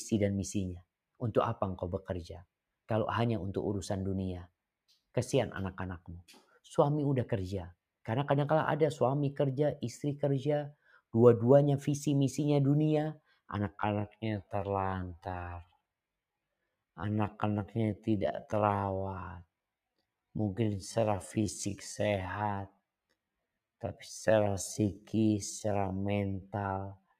Visi dan misinya. Untuk apa engkau bekerja? Kalau hanya untuk urusan dunia. Kesian anak-anakmu. Suami udah kerja. Karena kadang-kala ada suami kerja, istri kerja, Dua-duanya visi misinya dunia, anak-anaknya terlantar. Anak-anaknya tidak terawat. Mungkin secara fisik sehat, tapi secara psikis, secara mental